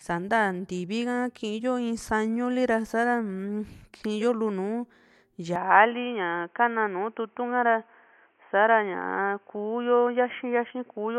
sa´nta ntivi ha kii yo in sañu lira sa´ra uun kii yo lu nùù ya´a li ña kana nùù tutu kara sa´ra ña kuuyo yaxi´n yaxi´n kuuyo´a